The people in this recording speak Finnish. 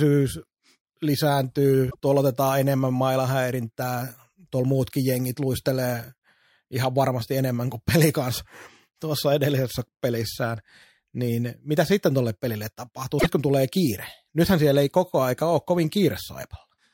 fyysisyys lisääntyy, tuolla otetaan enemmän mailahäirintää, tuolla muutkin jengit luistelee ihan varmasti enemmän kuin peli kanssa tuossa edellisessä pelissään, niin mitä sitten tuolle pelille tapahtuu, sitten kun tulee kiire? Nythän siellä ei koko aika ole kovin kiire saipalla.